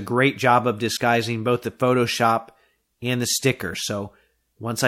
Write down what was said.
great job of disguising both the Photoshop and the sticker. So once I